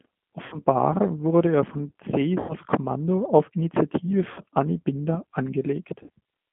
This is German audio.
Offenbar wurde er von Caesars Kommando auf Initiative von Anni Binder angelegt.